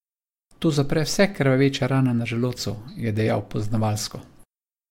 To zapre vse krvaveče rane na želodcu, je dejal poznavalsko.